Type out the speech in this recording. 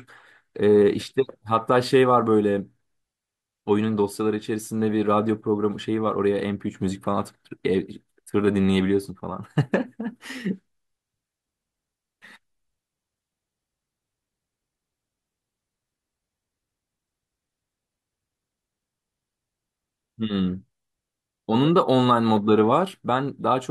E, işte hatta şey var böyle oyunun dosyaları içerisinde bir radyo programı şeyi var. Oraya MP3 müzik falan atıp e, tırda dinleyebiliyorsun falan. Hmm. Onun da online modları var. Ben daha